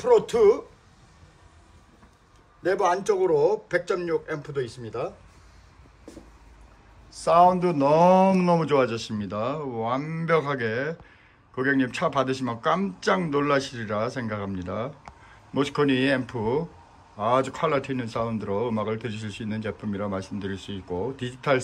프로2 내부 안쪽으로 100.6 앰프도 있습니다 사운드 너무너무 좋아졌습니다 완벽하게 고객님 차 받으시면 깜짝 놀라시리라 생각합니다. 모스코니 앰프 아주 퀄리티 있는 사운드로 음악을 들으실 수 있는 제품이라 말씀드릴 수 있고 디지털